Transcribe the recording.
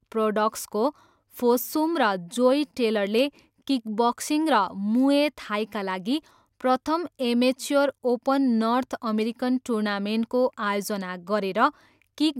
प्रोडक्सको Fossum र Joe टेलरले kickboxing र मुए थाईका लागि प्रथम एमेच्योर ओपन नर्थ अमेरिकन टुर्नामेन्टको आयोजना गरेर